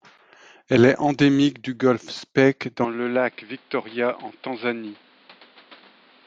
Elle est endémique du golfe Speke dans le lac Victoria en Tanzanie.